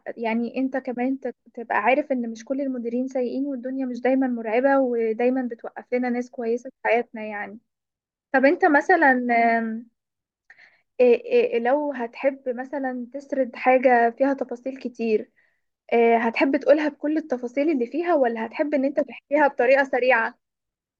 يعني انت كمان ت- تبقى عارف ان مش كل المديرين سيئين والدنيا مش دايما مرعبة ودايما بتوقف لنا ناس كويسة في حياتنا يعني طب انت مثلا آم، إيه- إيه- لو هتحب مثلا تسرد حاجة فيها تفاصيل كتير آه، هتحب تقولها بكل التفاصيل اللي فيها ولا هتحب ان انت تحكيها بطريقة سريعة